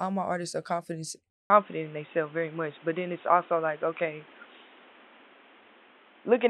all my artists are confident confident in themselves very much. But then it's also like, okay, looking